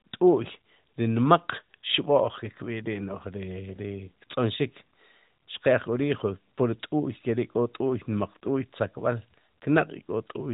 t'u'y ri nmaq xb'oj ke kb'i'ri' no'j ri ktz'onxik chqe ojk'ri pur t'u'y keri' k'o t'u'y nmaq t'u'y tzakb'al knaq' y k'o t'u'y